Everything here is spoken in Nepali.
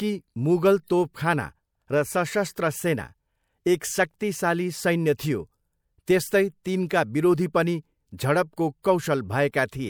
मुगल तोपखाना र सशस्त्र सेना एक शक्तिशाली सैन्य थियो, त्यस्तै तिनका विरोधी पनि झडपको कौशल भएका थिए।